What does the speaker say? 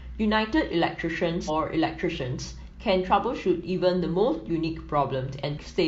United Electrician Singapore electricians can troubleshoot even the most unique problems and safe